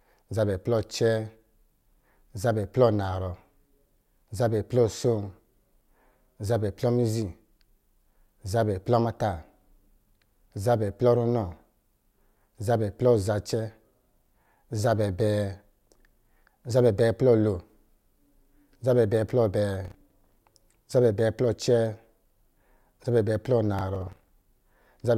zabɛ plɔ acɛɛ, zabɛ plɔ narɔ, zabɛ plɔ asoo, zabɛ plɔ mizi, zabɛ plɔ muta, zabɛ plɔ runɔ, zabɛ plɔ zacɛ, zabɛ abɛɛ, zabɛ plɔ lo, zabɛ bɛɛ plɔ abɛɛ, zabɛ bɛɛ plɔ cɛɛ, zabɛ bɛɛ plɔ narɔ, zabɛ